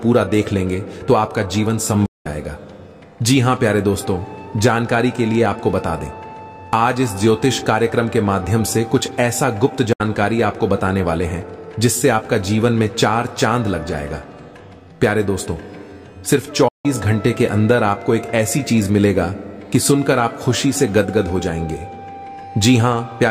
पूरा देख लेंगे तो आपका जीवन संवर जाएगा जी हां प्यारे दोस्तों जानकारी के लिए आपको बता दें आज इस ज्योतिष कार्यक्रम के माध्यम से कुछ ऐसा गुप्त जानकारी आपको बताने वाले हैं जिससे आपका जीवन में चार चांद लग जाएगा प्यारे दोस्तों सिर्फ 24 घंटे के अंदर आपको एक ऐसी चीज मिलेगा कि सुनकर आप खुशी से गदगद हो जाएंगे जी हां प्यारे